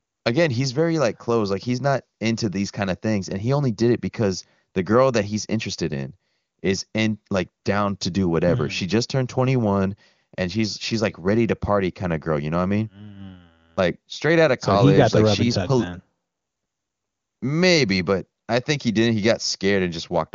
again, he's very like closed. Like he's not into these kind of things, and he only did it because the girl that he's interested in is in like down to do whatever. Mm. She just turned twenty one, and she's she's like ready to party kind of girl. You know what I mean? Mm. Like straight out of college, so like she's tut, pol- maybe, but I think he didn't. He got scared and just walked